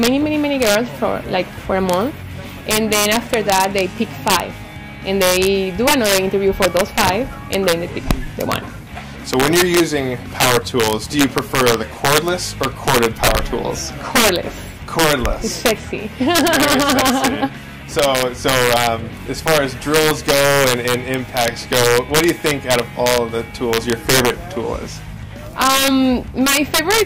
many, many, many girls for like for a month, and then after that they pick five, and they do another interview for those five, and then they pick the one. So when you're using power tools, do you prefer the cordless or corded power tools? Cordless. Cordless. It's sexy. Very sexy. So, so um, as far as drills go and, and, impacts go, what do you think out of all the tools your favorite tool is? Um, my favorite